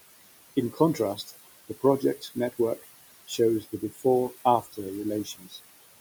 In contrast, the project network shows the "before-after" relations.